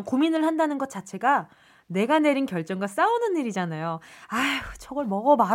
고민을 한다는 것 자체가 내가 내린 결정과 싸우는 일이잖아요. 아휴, 저걸 먹어 말어.